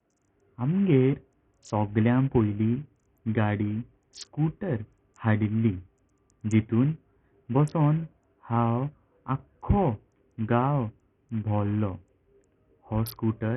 आमगेर सगळ्यान पहली गाडी स्कूटर हाडिली जितून बसून हांव अखो। गांव भोलों हो स्कूटर